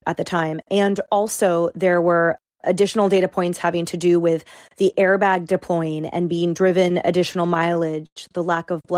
at the time. And also there were additional data points having to do with the airbag deploying and being driven additional mileage, the lack of